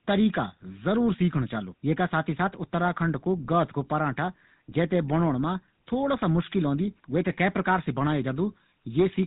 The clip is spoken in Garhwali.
जरूर सीखणा चौलु। यिका साथ ही उत्तराखंड कू प्रसिद्ध गहत कू परांठा बंणोंण